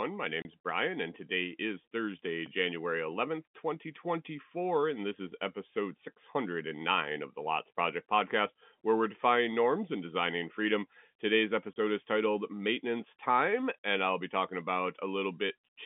My name's Brian, and today is Thursday, January 11th, 2024, and this is episode 609 of the Lots Project podcast, where we're defining norms and designing freedom. Today's episode is titled Maintenance Time, and I'll be talking about a little bit